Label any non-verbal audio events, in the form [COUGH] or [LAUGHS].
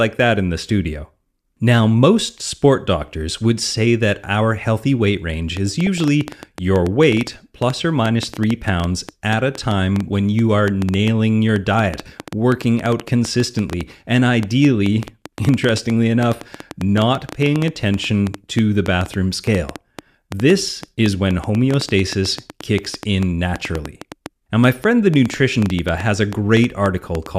like that in the studio. Now, most sport doctors would say that our healthy weight range is usually your weight plus or minus three pounds at a time when you are nailing your diet, working out consistently, and ideally, [LAUGHS] interestingly enough, not paying attention to the bathroom scale. This is when homeostasis kicks in naturally. Now, my friend the Nutrition Diva has a great article